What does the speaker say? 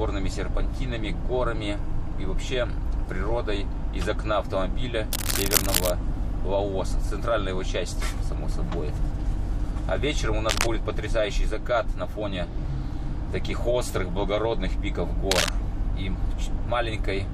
горными серпантинами, горами и вообще природой из окна автомобиля северного Лаоса, центральной его части, само собой. А вечером у нас будет потрясающий закат на фоне таких острых, благородных пиков гор и маленькой